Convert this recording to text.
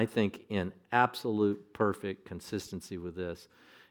think in absolute perfect consistency with this.